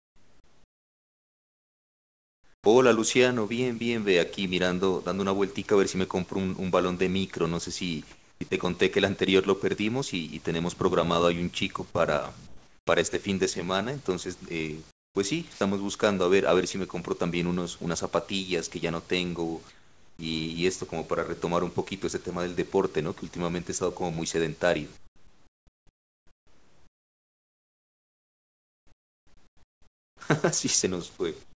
Hola Luciano, bien, bien, ve aquí mirando, dando una vueltica a ver si me compro un, un balón de micro. No sé si, si te conté que el anterior lo perdimos y, y tenemos programado ahí un chico para, para este fin de semana. Entonces, eh, pues sí, estamos buscando a ver, a ver si me compro también unos, unas zapatillas que ya no tengo y, y esto como para retomar un poquito ese tema del deporte, ¿no? Que últimamente he estado como muy sedentario. Así se nos fue.